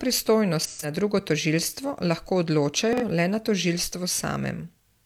pristojnosti na drugo tožilstvo lahko odločajo le na tožilstvu samem.